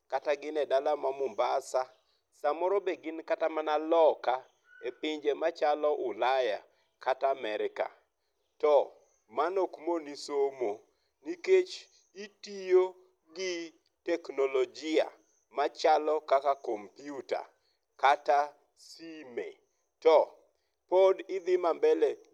kata gin e dala ma Mombasa, samoro be gin kata mana loka, epinje machalo Ulaya, kata America. To mano ok moni somo, nikech gitiyo gi teknolojia machalo kaka kompyuta kata sime to pod idhi ma mbele